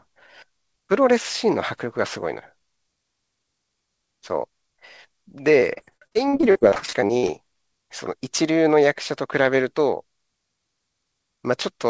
プロレスシーンの迫力がすごいのよ。そう。で、まあ演技力は確かに、その一流の役者と比べると、まあ、ちょっ